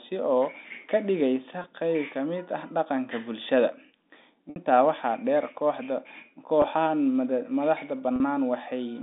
taasoo ka dhigeysa qeyb ka mid ah dhaqanka bulshada. Intaa waxaa dheer, kooxahan madax bannaan waxay